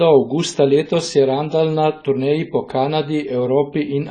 do avgusta letos je Randal na turneji po Kanadi, Evropi in